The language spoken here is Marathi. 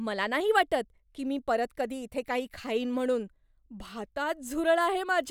मला नाही वाटत की मी परत कधी इथे काही खाईन म्हणून, भातात झुरळ आहे